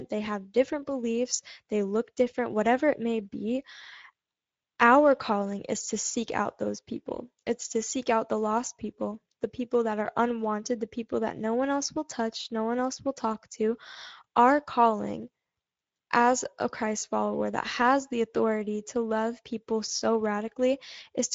they have different beliefs, they look different, whatever it may be. Our calling is to seek out those people, it's to seek out the lost people. The people that are unwanted, the people that no one else will touch, no one else will talk to, our calling as a Christ follower that has the authority to love people so radically is